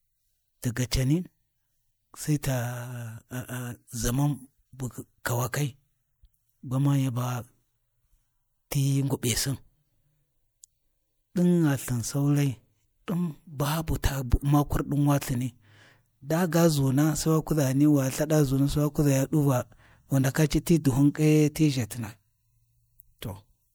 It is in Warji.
daga cani sai ta ʒamanan bu kawakai, gwamani yaba ti nguɓisin, ɗingha lthin saurai ɗin babu ta bu U’ma kurɗin wa lthini daa ga ʒuna sai wa kuʒa ghani wa lthada ʒuna sai wa kuʒa yaɗu va wu ndaka cati Duhun kye ti ʒhalina? toh.